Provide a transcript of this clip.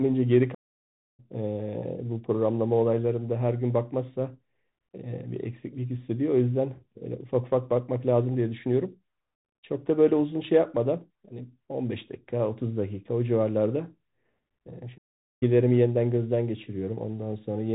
yapmayınca geri Ee, bu programlama olaylarında her gün bakmazsa e, bir eksiklik hissediyor. O yüzden böyle ufak ufak bakmak lazım diye düşünüyorum. Çok da böyle uzun şey yapmadan hani 15 dakika, 30 dakika o civarlarda e, şöyle bilgilerimi yeniden gözden geçiriyorum. Ondan sonra